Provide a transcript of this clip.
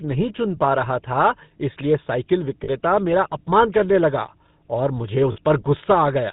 नहीं चुन पा रहा था इसलिए साइकिल विक्रेता मेरा अपमान करने लगा और मुझे उस गुस्सा आ गया।